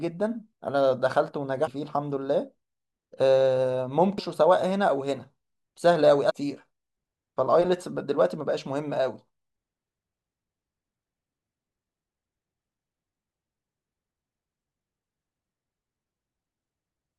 جدا أنا دخلت ونجحت فيه الحمد لله آه، ممكن تخشه سواء هنا او هنا سهل قوي بكتير فالايلتس دلوقتي ما بقاش مهم قوي